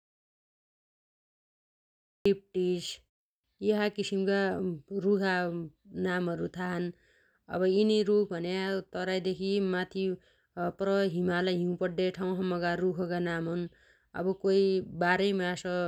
लिप्टिस, यसा किसिमगा रुखा नामहरु थाछन् । अब यिनी रुखहरु भन्या तराइदेखि माथी पुर हिमाल हिउ पड्डे ठाउगा रुखगा नाम हुन् । अब कोइ बारैमास